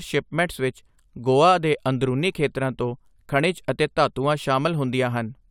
Shipments ਵਿੱਚ ਗੋਆ ਦੇ ਅੰਦਰੂਨੀ ਖੇਤਰਾਂ ਤੋਂ ਖਣਿਜ ਅਤੇ ਧਾਤੂਆਂ ਸ਼ਾਮਲ ਹੁੰਦੀਆਂ ਹਨ।